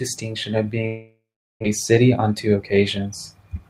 distinction of being a City on two occasions.